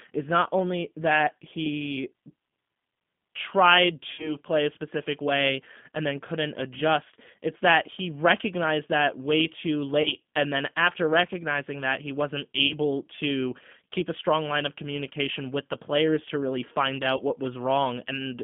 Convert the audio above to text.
is not only that he tried to play a specific way and then couldn't adjust. It's that he recognized that way too late. And then after recognizing that, he wasn't able to keep a strong line of communication with the players to really find out what was wrong. And